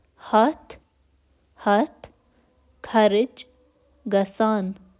پانژہتھ, خرچ